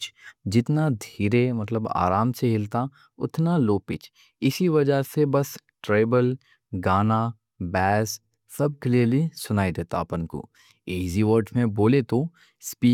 جتنا دھیرے مطلب آرام سے ہلتا اتنا لو پچ۔ اسی وجہ سے باس، ٹریبل، گانا، بیس سب کلئیرلی سنائی دیتا آپ کوں۔ ایزی ورڈ میں بولے تو